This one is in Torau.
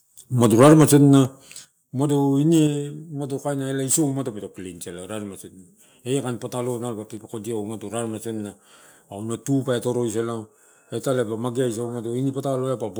Umado raremai sodiua, umado kaina ine umado kaina ine isou peto klin sala rarema sodina. Ekaini patalo ua nalo papepekodia eui umado rarema sodina, auna tu pe atoro isala aga italae pa magea isau, elae ini patalo elae pa